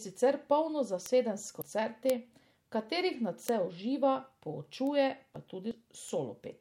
sicer polno zaseden s koncerti, v katerih nadvse uživa, poučuje pa tudi solopetje.